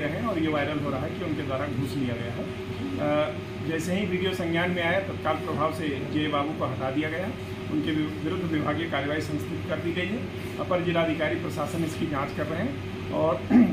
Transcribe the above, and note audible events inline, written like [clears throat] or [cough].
रहे हैं और ये वायरल हो रहा है कि उनके द्वारा घूस लिया गया है जैसे ही वीडियो संज्ञान में आया तत्काल प्रभाव से जे बाबू को हटा दिया गया उनके विरुद्ध विभागीय कार्रवाई संस्थित कर दी गई है अपर जिलाधिकारी प्रशासन इसकी जाँच कर रहे हैं और [clears throat]